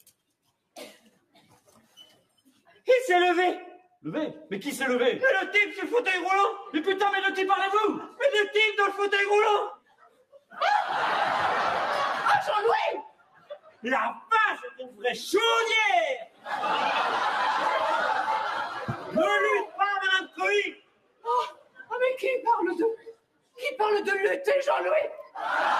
Il s'est levé Levé Mais qui s'est levé Mais le type sur le fauteuil roulant Mais putain, mais le type, parlez-vous Mais le type dans le fauteuil roulant Ah, ah Jean-Louis La vache, d'une une vraie chaudière